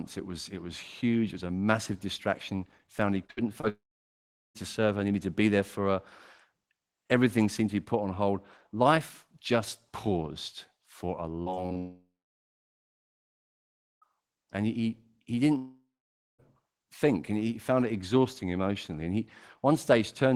months. It was, it was huge. It was a massive distraction. Found he couldn't focus, to serve her, needed to be there for her. Everything seemed to be put on hold. Life just paused for a long, And he, he, didn't, think, and he found it exhausting emotionally. And he, one stage, turned